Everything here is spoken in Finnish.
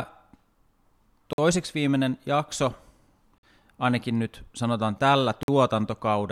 toiseksi viimeinen jakso, ainakin nyt sanotaan tällä tuotantokaudella